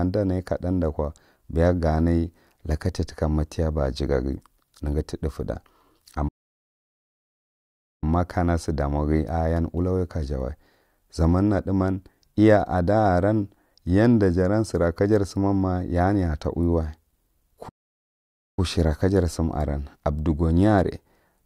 tanai ka thah dako beya ga nai lakatai tika matiya ba jigaghi neghi tithufu ɗa amma kana sida moghi are yan ulawai kajawa, zaman na thuman iya dada ae aram yan da jaram sura ka jar summam ma ya an ya a tauwiwa, kushera ka jar sumaran ma ya an ya a ta uwlwa, afdugoni are